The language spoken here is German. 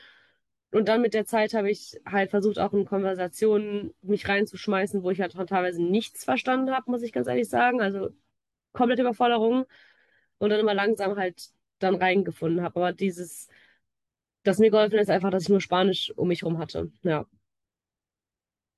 Und dann mit der Zeit habe ich halt versucht, auch in Konversationen mich reinzuschmeißen, wo ich halt teilweise nichts verstanden habe, muss ich ganz ehrlich sagen. Also komplette Überforderung und dann immer langsam halt dann reingefunden habe. Aber dieses das mir geholfen hat, ist einfach, dass ich nur Spanisch um mich rum hatte. Ja.